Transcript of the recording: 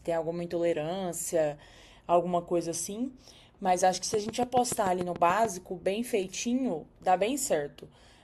tem alguma intolerância, alguma coisa assim. Mas acho que se a gente apostar ali no básico, bem feitinho, dá bem certo.